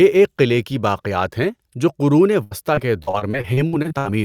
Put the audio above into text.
ایک قلعے کی باقیات ہیں جو قرون وسطیٰ کے دور میں ہیمو نے تعمیر